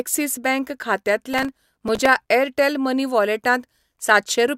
axis bank खात्यांतल्यान म्हज्या Airtel money वॉलेटांत सातशें